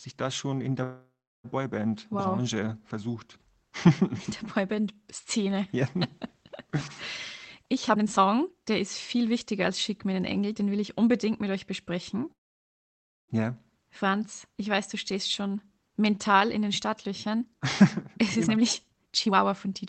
sich das schon in der Boyband-Branche wow. versucht. Mit der Boyband-Szene. Ja. Ich habe einen Song, der ist viel wichtiger als Schick mir einen Engel, den will ich unbedingt mit euch besprechen. Ja. Franz, ich weiß, du stehst schon mental in den Startlöchern. es ist nämlich Chihuahua von DJ